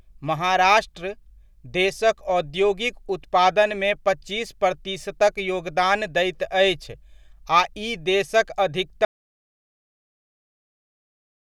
महाराष्ट्र, देशक औद्योगिक उत्पादनमे पच्चीस प्रतिशतक योगदान दैत अछि आ ई देशक अधिकतम